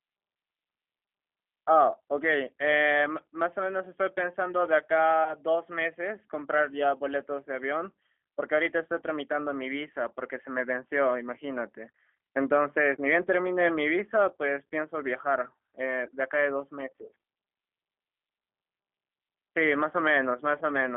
Ah, ok. Eh, m- más o menos estoy pensando de acá dos meses comprar ya boletos de avión, porque ahorita estoy tramitando mi visa, porque se me venció, imagínate. Entonces, ni bien termine mi visa, pues pienso viajar eh, de acá de dos meses. Sí, más o menos, más o